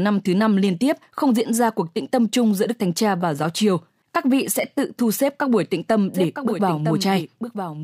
năm thứ năm liên tiếp không diễn ra cuộc tĩnh tâm chung giữa Đức Thánh Cha và giáo triều. Các vị sẽ tự thu xếp các buổi tĩnh tâm để bước vào mùa chay.